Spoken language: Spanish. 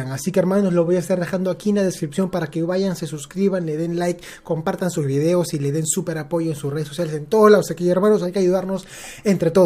Así que hermanos, lo voy a estar dejando aquí en la descripción para que vayan, se suscriban, le den like, compartan sus videos y le den súper apoyo en sus redes sociales, en todos lados. Aquí hermanos, hay que ayudarnos entre